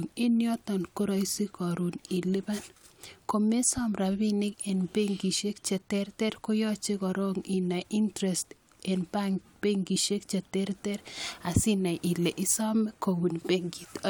en yoton koroisi koron iliban, komesom rabinik en bengisiek cheterter koyoche korong' inai interest en benkisiek cheterter asinai kole isom kobun bengit